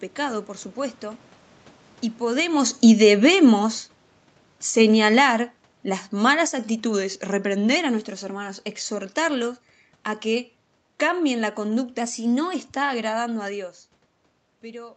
pecado, por supuesto, y podemos y debemos señalar las malas actitudes, reprender a nuestros hermanos, exhortarlos a que cambien la conducta si no está agradando a Dios. Pero